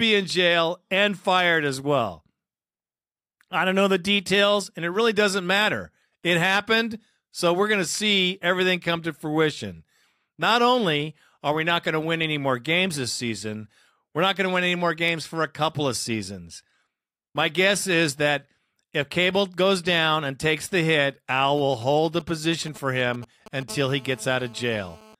be in jail and fired as well. I don't know the details, and it really doesn't matter. It happened. So we're going to see everything come to fruition. Not only are we not going to win any more games this season, we're not going to win any more games for a couple of seasons. My guess is that if Cable goes down and takes the hit, Al will hold the position for him until he gets out of jail.